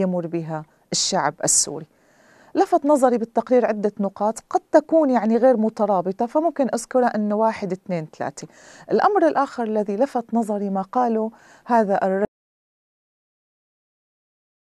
يمر بها الشعب السوري لفت نظري بالتقرير عدة نقاط قد تكون يعني غير مترابطة فممكن أذكرها أنه واحد اثنين ثلاثة الأمر الآخر الذي لفت نظري ما قاله هذا الرجل عائلته